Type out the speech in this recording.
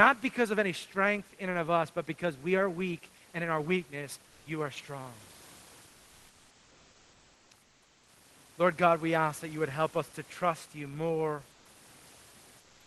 Not because of any strength in and of us, but because we are weak, and in our weakness, you are strong. Lord God, we ask that you would help us to trust you more,